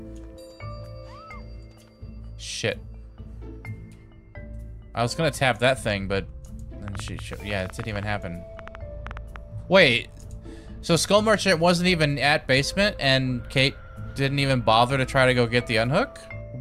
Shit. I was gonna tap that thing, but then she, she yeah, it didn't even happen. Wait, so Skull Merchant wasn't even at basement, and Kate didn't even bother to try to go get the unhook?